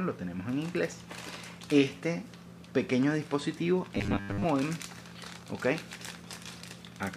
lo tenemos en inglés. Este pequeño dispositivo es nuestro modem, ¿ok? Acá